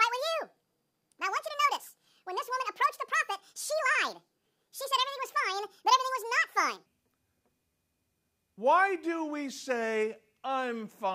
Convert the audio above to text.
right with you? Now, I want you to notice when this woman approached the prophet, she lied. She said everything was fine, but everything was not fine. Why do we say, I'm